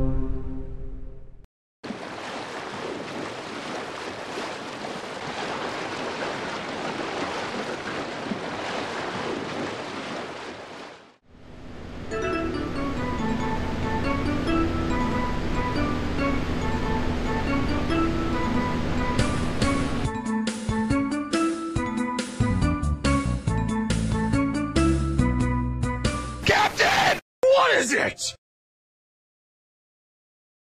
What is it?